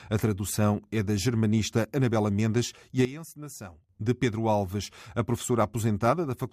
A tradução é da germanista Anabela Mendes e a encenação de Pedro Alves. A professora aposentada da